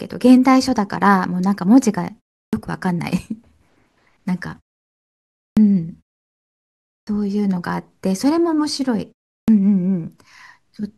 けど、現代書だから、もうなんか文字がよくわかんない。なんか、ん。そういうのがあって、それも面白い。んうんうん。ちょっと